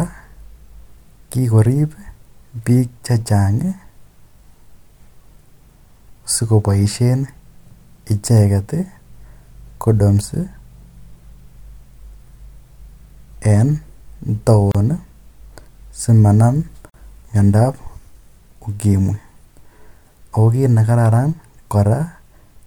kikorip piik che chang' si kopaishen icheget condoms en taon, simanam miondoap ukimwi. Ako kiit ne kararan kora